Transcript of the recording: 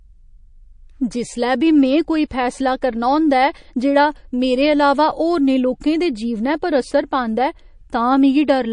जिसलै बी में कोई फैसला करना होंदा ऐ जेह्ड़ा मेरे अलावा होरनें लोकें दे जीवनै पर असर पांदा ऐ तां मिगी डर